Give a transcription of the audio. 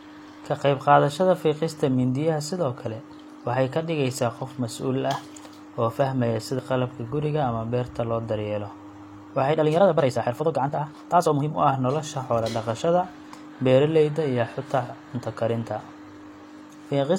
Ka qayb qaadashada fiiqista mindiyaha sidoo kale waxay kaa dhigeysaa qof masuul ah, oo fahmaya sida qalabka guriga ama beerta loo daryeelo. Waxay dhallinyarada baraysaa xirfado gacanta ah, taasoo muhiim u ah nolosha xoola dhaqashada, beeraleyda, iyo xitaa cunto karinta. Fiiqista